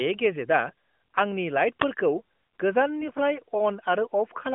गेजेटआ आंनि लाइटफोरखौ गोजाननिफ्राय अन आरो अफ